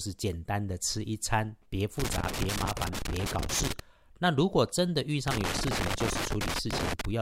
是简单的吃一餐，别复杂，别麻烦，别搞事。那如果真的遇上有事情，就是处理事情，不要